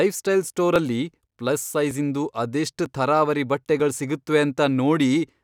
lifestyle ಸ್ಟೋರಲ್ಲಿ plus ಸೈಜಿ಼ಂದು ಅದೆಷ್ಟ್ ಥರಾವರಿ ಬಟ್ಟೆಗಳ್ ಸಿಗತ್ವೇಂತ ನೋಡಿ